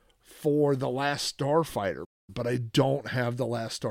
for the last starfighter, but I don't have the last